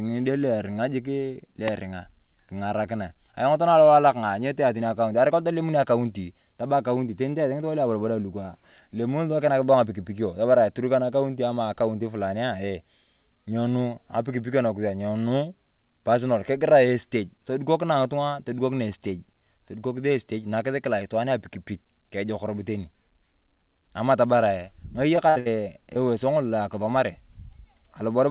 ng’ide lu eting'a jikii lu eting'a king’arakinae. Ayong tokona alowae alo kang’aa nyetee teni akaunti, arai kolong telemuni akaunti tamaa akaunti teni eesi ng'itung'a lua abodaboda aah kilemun sua kinaak sua ng’apikpikio, taramae turkana kaunti kamaa akaunti fulania eeh nyonu ng’apikpikio nakusia nyenu pasanal. Kigerae estej, todukakinae ng’itung'a todukakinae estej, nakis kilaa itwaan apikpik ejok robo teni. Amaa tamarae ng’ae eyakar eweso ng’olo akosomare, alo